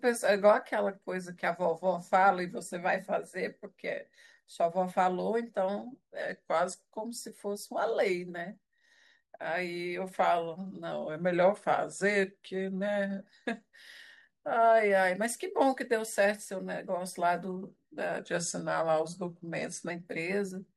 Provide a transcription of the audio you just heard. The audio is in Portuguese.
pessoa, é igual aquela coisa que a vovó fala e você vai fazer porque sua avó falou, então é quase como se fosse uma lei, né? Aí eu falo, não, é melhor fazer, porque, né? Ai, ai, mas que bom que deu certo seu negócio lá do, da- de assinar lá os documentos na empresa.